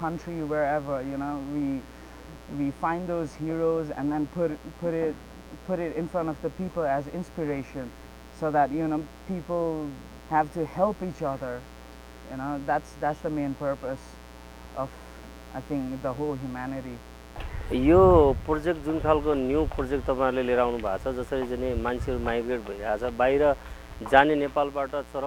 country, wherever. You know, we we find those heroes and then put put it put it in front of the people as inspiration. so that you know people have to help each other. You know that's that's the main purpose of I think the whole humanity. यो project जुन खालको new project तपाईँहरूले लिएर आउनु भएको छ जसरी चाहिँ मान्छेहरू माइग्रेट भइरहेछ बाहिर जाने नेपालबाट